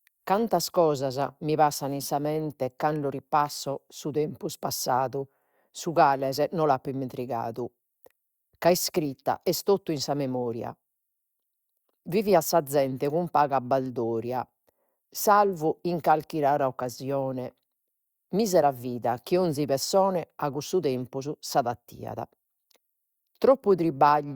Cantas cosas mi passan in sa mente, cando ripasso su tempus passadu, su cales no l'apo ismentigadu, ca iscritta est totu in sa memoria. Viviat sa zente cun paga baldoria salvu in calchi rara occasione, misera vida chi 'onzi pessone a cussu vivere s'adattiat. Troppu tribagliu